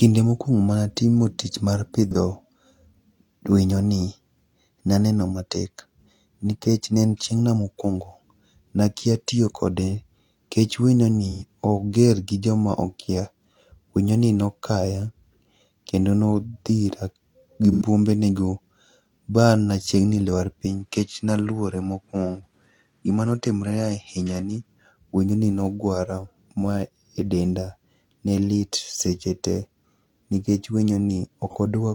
kinde mokwongo manatimo tich mar pidho winyoni, naneno matek, nikech ne en chieng'na mokwongo, nakia tiyo kode nikech winyoni, oger gi joma okia. Winyoni nokaya kendo nodhira gi bwombenego ba an nachiegni lwar piny, nikech naluore mokwongo. Gimanotimre ahinya ni winyoni nogwara ma e denda ne lit sechete nikech winyoni ok odwa